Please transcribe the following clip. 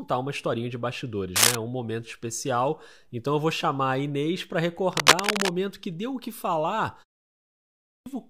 contar uma historinha de bastidores, né? Um momento especial. Então eu vou chamar a Inês para recordar um momento que deu o que falar motivo